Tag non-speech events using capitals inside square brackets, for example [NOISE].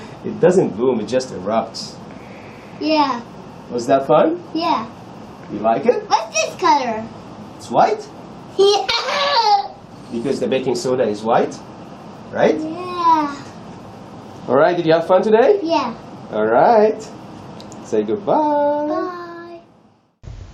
It doesn't boom, it just erupts. Yeah. Was that fun? Yeah. You like it? What's this color? It's white. [LAUGHS] Yeah. Because the baking soda is white? right? Yeah. All right, did you have fun today? Yeah. All right. Say goodbye. Bye.